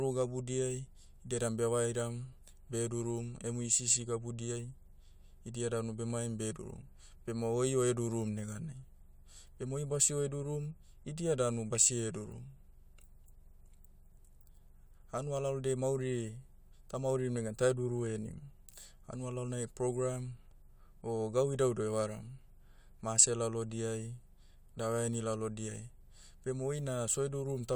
gabudiai, idiadan bevairam, behedurum, emu hisihisi gabudiai, idia danu bemaim behedurum, bema oi ohedurum neganai. Bema oi basio hedurum, idia danu basiedurum. Hanua lalodiai mauri, tamaurim negan taheduru henim. Hanua lalonai program, o gau idauidau evaram. Mase lalodiai, davaheni lalodiai. Bema oina sohedurum